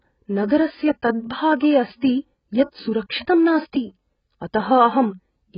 नगरस्य तद्भागे अस्ति यत् सुरक्षितं नास्ति, अतः अहं